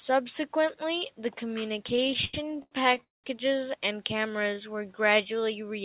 Subsequently, the communication packages and cameras were gradually